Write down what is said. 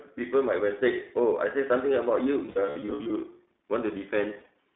people might when say oh I say something about you you're you you want to defend